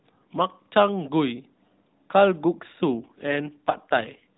Makchang Gui Kalguksu and Pad Thai